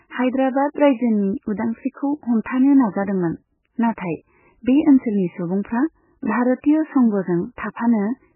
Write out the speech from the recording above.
हाइद्राबाद रायजोनि उदांस्रिखौ हमथानो नाजादोंमोन, नाथाय बे ओनसोलनि सुबुंफ्रा भारतीय संघजों थाफानो